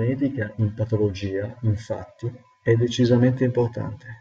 genetica in patologia, infatti, è decisamente importante.